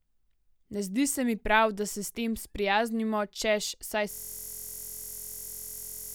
Ne zdi se mi prav, da se s tem sprijaznimo, češ, saj